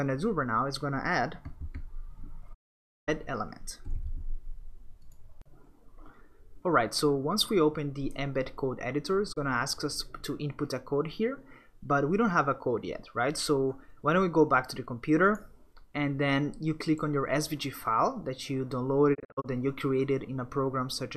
gonna do right now is gonna add element. Alright, so once we open the embed code editor, it's gonna ask us to input a code here, but we don't have a code yet, right? So why don't we go back to the computer and then you click on your SVG file that you downloaded or then you created in a program such